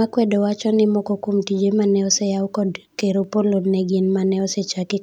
kwedo wacho ni moko kuom tije mane oseyaw kod Ker Opollo ne gin mane osechaki